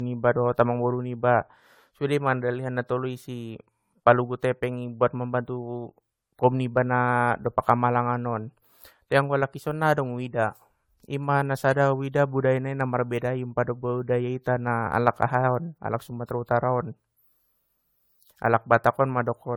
niba dohot amangboru niba sudema dalihan na tolu i si palugut epeng i buat mambantu, koum niba na dompak hamalangan on, te anggo alak i son nga adong uida ima na sada uida budayai na marbeda pado budaya nita alak aha on alak sumatara utara on alak batak on ma dokonon.